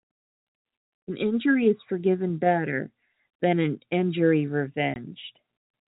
An injury is forgiven better than an injury revenged.